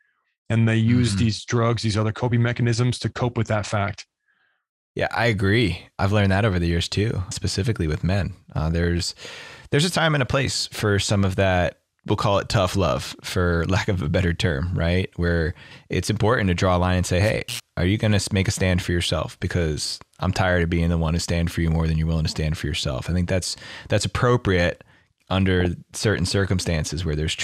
And they use mm-hmm. these drugs, these other coping mechanisms to cope with that fact. Yeah, I agree. I've learned that over the years too, specifically with men. Uh, there's there's a time and a place for some of that. We'll call it tough love, for lack of a better term, right? Where it's important to draw a line and say, "Hey, are you going to make a stand for yourself?" Because I'm tired of being the one to stand for you more than you're willing to stand for yourself. I think that's that's appropriate under certain circumstances where there's